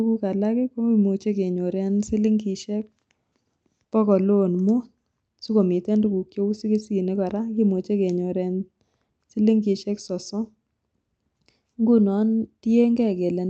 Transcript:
tuguk alak kimuche kenyor en silingisiek bogol akot mut sikomii tutk cheu sikisinik kora kimuche kenyor en silingisiek sosom ngunon tiengee kele